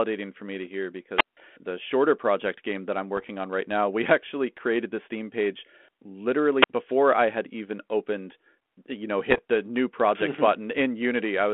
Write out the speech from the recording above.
validating for me to hear because the shorter project game that I'm working on right now, we actually created the Steam page literally before I had even opened you know hit the new project button in unity i